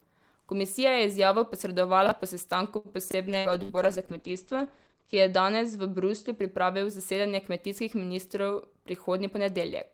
Komisija je izjavo posredovala po sestanku posebnega odbora za kmetijstvo, ki je danes v Bruslju pripravil zasedanje kmetijskih ministrov prihodnji ponedeljek.